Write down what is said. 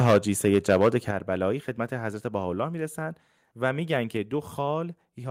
حاجی سید جواد کربلایی خدمت حضرت بهاءالله میرسند و میگن که دو خال یا